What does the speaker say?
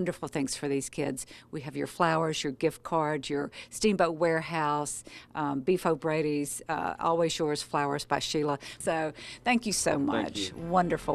wonderful things for these kids. We have your flowers, your gift cards, your Steamboat Warehouse, um, Beef O'Brady's, uh, Always Yours Flowers by Sheila. So thank you so much. You. Wonderful,